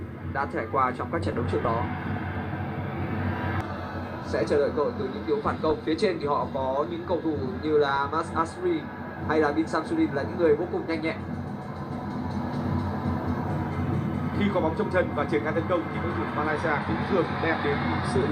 đã trải qua trong các trận đấu trước đó sẽ chờ đợi cơ hội từ những yếu phản công phía trên thì họ có những cầu thủ như là Mas Asri hay là Bin Samsudin là những người vô cùng nhanh nhẹn khi có bóng trong chân và triển khai tấn công thì cầu thủ Malaysia cũng thường đem đến sự